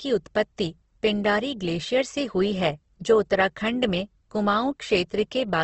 की उत्पत्ति पिंडारी ग्लेशियर से हुई है जो उत्तराखंड में कुमाऊं क्षेत्र के